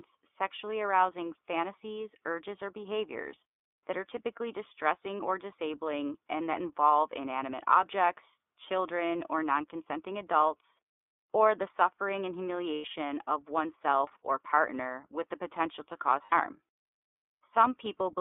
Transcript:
sexually arousing fantasies, urges, or behaviors that are typically distressing or disabling and that involve inanimate objects, children, or non consenting adults, or the suffering and humiliation of oneself or partner with the potential to cause harm. Some people